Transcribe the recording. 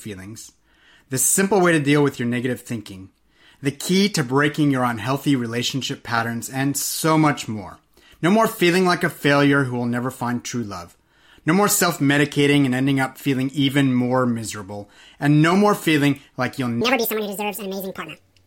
feelings, the simple way to deal with your negative thinking, the key to breaking your unhealthy relationship patterns, and so much more. No more feeling like a failure who will never find true love. No more self medicating and ending up feeling even more miserable. And no more feeling like you'll never be someone who deserves an amazing partner.